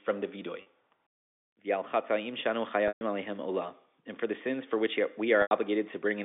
from the Vidoy. And for the sins for which we are obligated to bring an